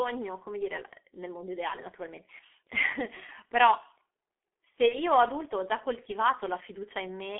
bisogno, come dire, nel mondo ideale naturalmente, però se io adulto ho già coltivato la fiducia in me